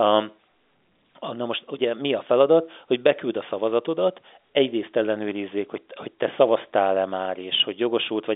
um, Na most ugye mi a feladat, hogy beküld a szavazatodat, egyrészt ellenőrizzék, hogy, hogy te szavaztál-e már, és hogy jogosult vagy-e